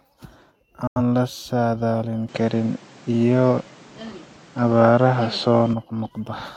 la saadaalin karin iyo abaaraha soo noqnoqda.